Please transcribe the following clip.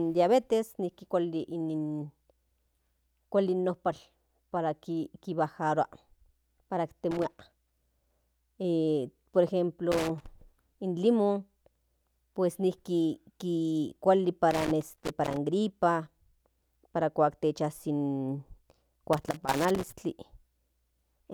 diabetes kuali in nompal para kibajarua para ijtemua por ejemplo in limon nijki kuali para in diabetes para in gripa kuatlapanalizkli